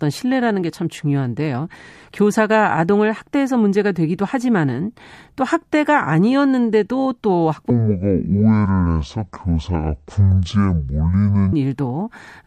신뢰라는 게 참 중요한데요. 교사가 아동을 학대해서 문제가 되기도 하지만은 또 학대가 아니었는데도 또 학부모가 오해를 해서 교사가 궁지에 몰리는 일도